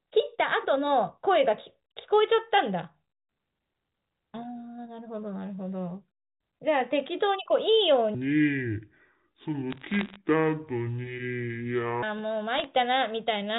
切った後の声がき、聞こえちゃったんだ。ああ、なるほど、なるほど。じゃあ、適当にこう、いいように、その切った後に、いやーもう参ったな、みたい